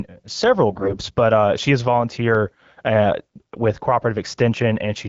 several groups, but uh, she is a volunteer uh, with cooperative extension, and she